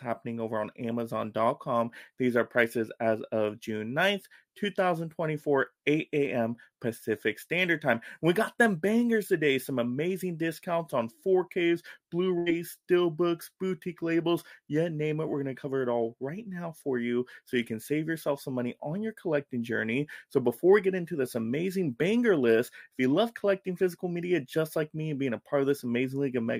happening over on Amazon.com. These are prices as of June 9th 2024, 8 a.m. Pacific Standard Time. We got them bangers today, some amazing discounts on 4Ks, Blu rays, steelbooks, boutique labels, yeah, name it. We're going to cover it all right now for you so you can save yourself some money on your collecting journey. So before we get into this amazing banger list, if you love collecting physical media just like me and being a part of this amazing league of mega